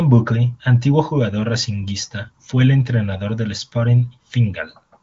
Buckley, antiguo jugador racinguista, fue el entrenador del Sporting Fingal.